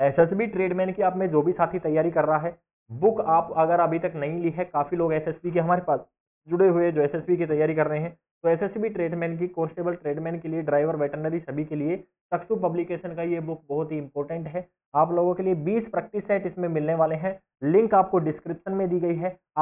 S S B tradesman की आप में जो भी साथी तैयारी कर रहा है बुक आप अगर अभी तक नहीं ली है काफ़ी लोग एस एस बी के हमारे पास जुड़े हुए जो एस एस बी की तैयारी कर रहे हैं तो एस एस बी ट्रेडमैन की कॉन्स्टेबल ट्रेडमैन के लिए ड्राइवर वेटनरी सभी के लिए चक्षु पब्लिकेशन का ये बुक बहुत ही इंपॉर्टेंट है आप लोगों के लिए बीस प्रैक्टिस सेट इसमें मिलने वाले हैं लिंक आपको डिस्क्रिप्शन में दी गई है